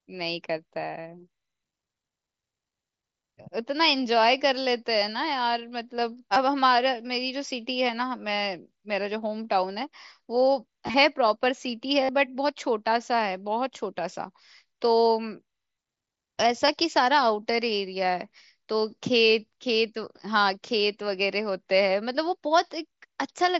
नहीं करता है उतना एंजॉय कर लेते हैं ना यार मतलब अब हमारा मेरी जो सिटी है ना मैं मेरा जो होम टाउन है वो है प्रॉपर सिटी है बट बहुत छोटा सा है बहुत छोटा सा तो ऐसा कि सारा आउटर एरिया है तो खेत खेत हाँ खेत वगैरह होते हैं मतलब वो बहुत एक अच्छा